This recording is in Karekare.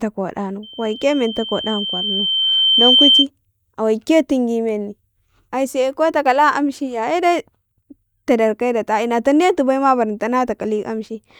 waɗanau, wai ke mentaka wada ma kwarhnau da kuti waike tungi menni aise ko ta kala amshi sai de ta darka mandi ta ina ta detu baima baran tana ta kali kamshi